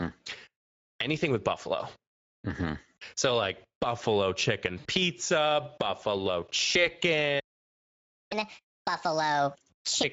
it. Anything with buffalo. Mm-hmm. So, like buffalo chicken pizza, buffalo chicken, buffalo chicken